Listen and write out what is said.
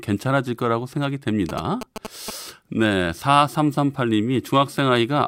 괜찮아질 거라고 생각이 됩니다. 네, 4338님이 중학생 아이가